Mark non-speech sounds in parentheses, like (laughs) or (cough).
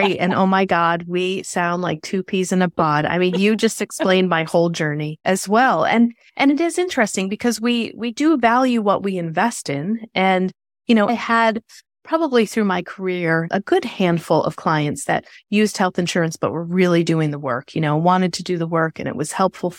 And (laughs) oh my God, we sound like two peas in a pod. I mean, you just explained my whole journey as well. And and it is interesting because we we do value what we invest in. And, you know, had probably through my career, a good handful of clients that used health insurance, but were really doing the work, you know, wanted to do the work and it was helpful